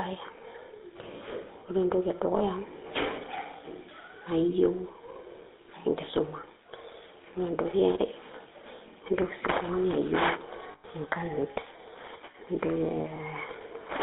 baye, ore entoki edukuya naa iyieu enkisuma. ore entoki iare naa intoki sii oltung'ani ayieu enkanyit uh,